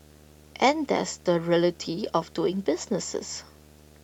and that's the reality of doing businesses